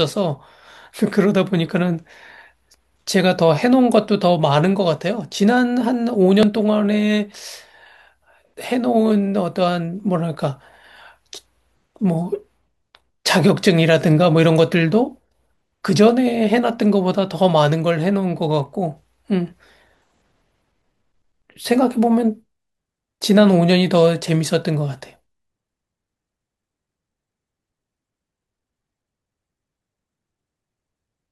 있어서 그러다 보니까는 제가 더 해놓은 것도 더 많은 것 같아요. 지난 한 5년 동안에 해놓은 어떠한 뭐랄까 뭐 자격증이라든가 뭐 이런 것들도 그 전에 해놨던 것보다 더 많은 걸 해놓은 것 같고, 음, 생각해보면 지난 5년이 더 재밌었던 것 같아요.